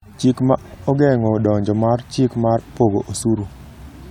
Chik ma ogeng’o donjo mar chik mar pogo osuru